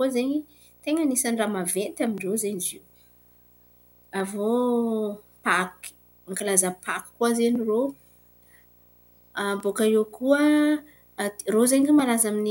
koa zen̈y ten̈a anisan̈y raha maventy amin-drô zen̈y ze. Avô paky, mankalaza paka koa zen̈y irô. Abaka eo koa irô ze malaza amy